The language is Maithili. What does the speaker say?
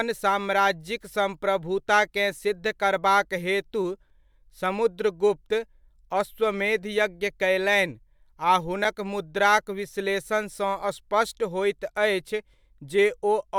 साम्राज्यिक सम्प्रभुताकेँ सिद्ध करबाक हेतु समुद्रगुप्त अश्वमेध यज्ञ कयलनि आ हुनक मुद्राक विश्लेषणसँ स्पष्ट होइत अछि जे ओ